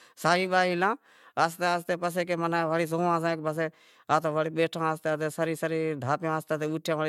ساہی باہی لاں۔ آہستے آہستے پسے وڑے زئوئاں سے پسے وڑے ہانتھ بیٹھا آہستے آہستے سری سری ڈھاپیا آہستے آہستے اوٹھیا وڑے